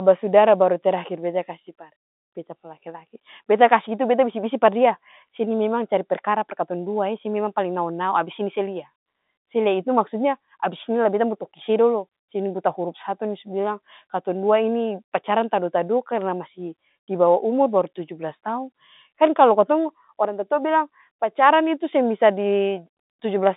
basudara baru terakhir beta kasi par beta pung laki-laki, beta kasi itu beta bisi-bisi par dia se ni memang cari perkara par katong dua se memang paleng nau-nau abis ini se lia, se lia itu maksudnya abis ini lah beta mo toki se dolo, se nih buta hurup satu nih su bilang katong dua ini pacaran tado-tado karna masi dibawa umur baru tuju blas taong, kan kalu kalu katong orang tatua bilang pacaran itu seng bisa di tuju blas